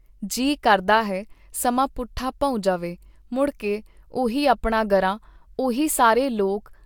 ਜੀਅ ਕਰਦਾ ਹੈ ਸਮਾਂ ਪੁੱਠਾ ਭਉਂ ਜਾਵੇ, ਮੁੜ ਕੇ ਉਹੀ ਆਪਣਾ ਗਰਾਂ, ਉਹੀ ਸਾਰੇ ਲੋਕ